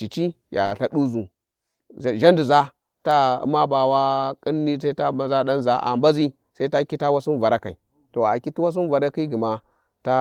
cici ya Ithaduzu, zh- zhandiza ta uima ba wa khinni sai ta mbaza danza a mbazi sai ta kita wasın varakai to a leiti wasin varakhi gma ta